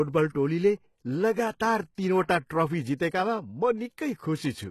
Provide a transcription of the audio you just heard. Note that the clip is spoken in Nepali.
फुटबल टोलीले लगातार तिनवटा ट्रफी जितेकामा म निकै खुसी छु।